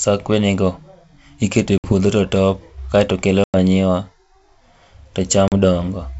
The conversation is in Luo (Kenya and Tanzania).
osakwenego, ikete puodho to top kasto kelo manure to cham dongo.